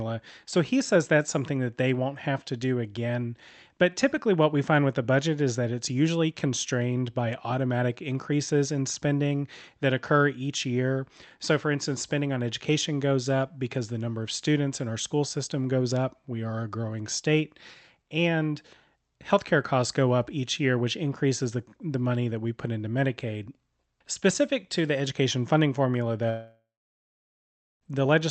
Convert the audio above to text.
So he says that's something that they won't have to do again. But typically, what we find with the budget is that it's usually constrained by automatic increases in spending that occur each year. So, for instance, spending on education goes up because the number of students in our school system goes up. We are a growing state. And healthcare costs go up each year, which increases the, the money that we put into Medicaid. Specific to the education funding formula, though, the